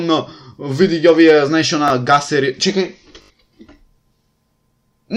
на види ги овие, знаеш, на гасери... Чекай!